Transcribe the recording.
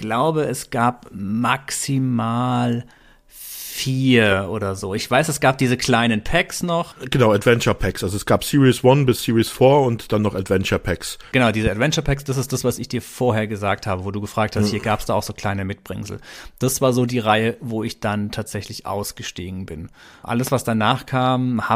glaube, es gab maximal 4 oder so. Ich weiß, es gab diese kleinen Packs noch. Genau, Adventure Packs. Also es gab Series 1 bis Series 4 und dann noch Adventure Packs. Genau, diese Adventure Packs, das ist das, was ich dir vorher gesagt habe, wo du gefragt hast, mhm. hier gab es da auch so kleine Mitbringsel. Das war so die Reihe, wo ich dann tatsächlich ausgestiegen bin. Alles, was danach kam,